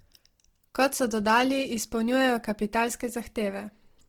Kot so dodali, izpolnjujejo kapitalske zahteve.